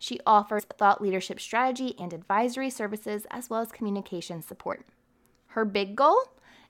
She offers thought leadership strategy and advisory services, as well as communication support. Her big goal